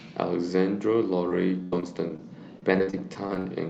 Alexander Laurie Johnston Benedict Tan and